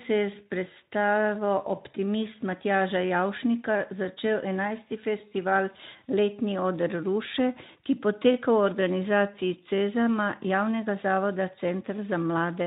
se je s predstavo Optimist Matjaža Javšnika začel enajsti festival Letni oder Ruše, ki poteka v organizaciji Cezama, javnega zavoda Center za mlade